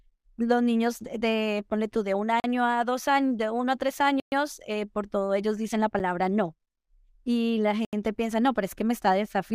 los niños de, ponle tú, de un año a dos años, de uno a tres años, eh, por todo ellos dicen la palabra no. Y la gente piensa, no, pero es que me está desafiando.